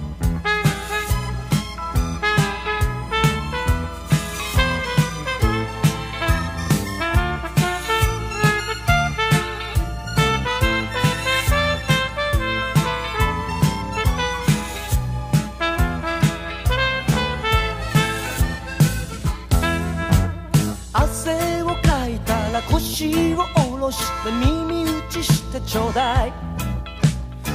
腰を下ろして耳打ちしてちょうだい